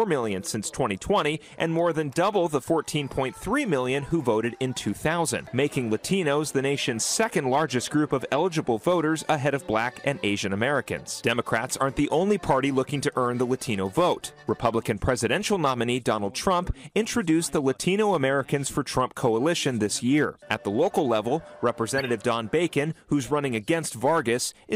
million since 2020 and more than double the 14.3 million who voted in 2000, making Latinos the nation's second largest group of eligible voters ahead of black and Asian Americans. Democrats aren't the only party looking to earn the Latino vote. Republican presidential nominee Donald Trump introduced the Latino Americans for Trump coalition this year. At the local level, Representative Don Bacon, who's running against Vargas, is